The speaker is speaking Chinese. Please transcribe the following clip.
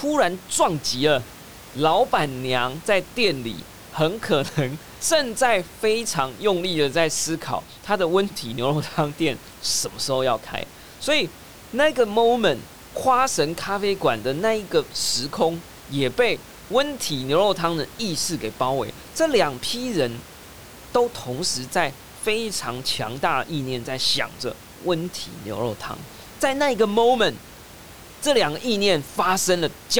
突然撞击了老板娘，在店里很可能正在非常用力的在思考他的温体牛肉汤店什么时候要开。所以那个 moment，花神咖啡馆的那一个时空也被温体牛肉汤的意识给包围。这两批人都同时在。非常强大的意念在想着温体牛肉汤，在那个 moment，这两个意念发生了